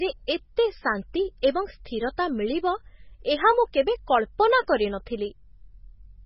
ଏତେ ଶାନ୍ତି ଏବଂ ସ୍ଥିରତା ମିଳିବ, ଏହା ମୁଁ କେବେ କଳ୍ପନା କରି ନ ଥିଲି!